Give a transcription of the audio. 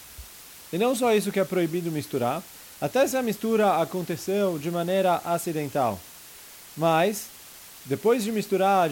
E não só isso que é proibido misturar, até se a mistura aconteceu de maneira acidental. Mas, depois de misturar de